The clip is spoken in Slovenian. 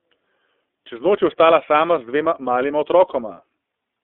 Čez noč je ostala sama z dvema malima otrokoma.